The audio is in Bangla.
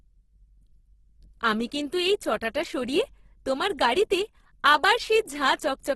আমি কিন্তু এই চটা টা সারিয়ে তোমার গাড়িতে আবার সেই ঝাঁ চকচকে